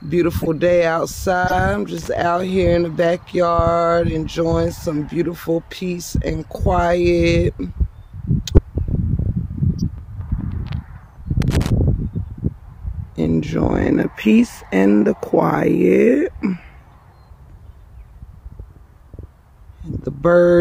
Beautiful day outside. I'm just out here in the backyard enjoying some beautiful peace and quiet. enjoying the peace and the quiet. The birds